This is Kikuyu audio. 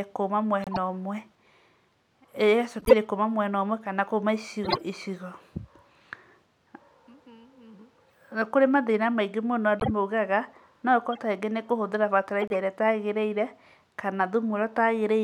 kũũma mwena ũmwe kana kũũma icigo icigo. Nĩ kũrĩ mathĩna maingĩ andũ moigaga no gukorwo ta rĩngĩ nĩ kũhũthĩra bataraitha ĩrĩa ĩtagĩrĩire kana thumu ũrĩa ũtagĩrĩire,